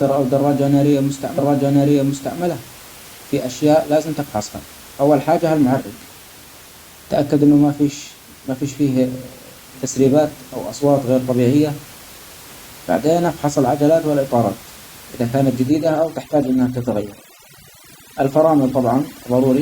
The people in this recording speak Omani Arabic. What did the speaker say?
أو دراجه نارية مستعملة ،في أشياء لازم تفحصها .أول حاجة المحرك تأكد أنه مافيش-مافيش فيه تسريبات أو أصوات غير طبيعية ،بعدين أفحص العجلات والإطارات إذا كانت جديدة أو تحتاج إنها تتغير. الفرامل طبعا ظروري.